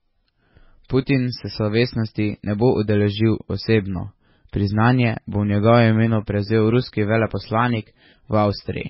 Putin se slovesnosti ne bo udeležil osebno, priznanje bo v njegovem imenu prevzel ruski veleposlanik v Avstriji.